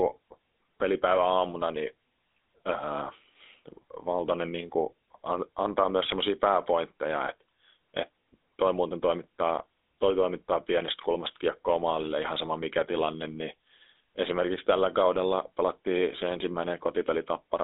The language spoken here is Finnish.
pelipäivän aamuna niin, äh, valtainen niin kuin antaa myös semmoisia pääpointteja, että, että toi muuten toimittaa, toi toimittaa pienestä kulmasta kiekkoa maalille ihan sama mikä tilanne, niin esimerkiksi tällä kaudella pelattiin se ensimmäinen kotipeli Tapparaa